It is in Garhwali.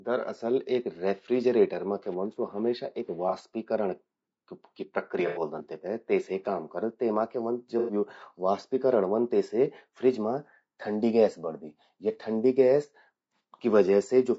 दरअसल, एक रेफ्रिजरेटर मां क्या ह्वंद स्वो हमेशा वाष्पीकरण की प्रक्रिया ब्वोलदन तेते, तेसे काम करद। तेमा क्या ह्व्द जब यो वाष्पीकरण व्हंद तेसे फ्रिज मां ठंडी गैस बणदि। या ठंडी गैस की वजह से ज्वो